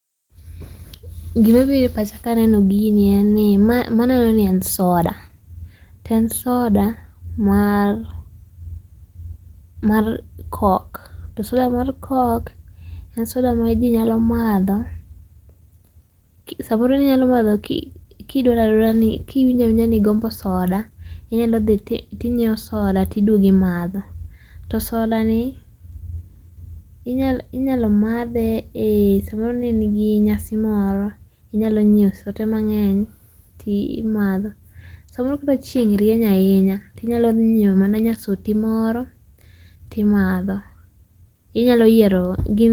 Gima biro e pacha kaneno gini en ni ma aneno ni en soda to en soda mar mar Coke to soda mar Coke en soda ma jii nyalo madho samoro inyalo madho kidwaro adwara ni kiwinjo awinjani igombo soda inyalo dhi tinyiew soda tiduogo imadho to soda ni inyalo inyalo madhe e samoro ne in gi nyasi moro inyalo nyiew sote mangeny to imadho, samoro ka chieng rieny ahinya tinyalo nyiew mana nya soti moro to imadho. Inyalo yiero gin,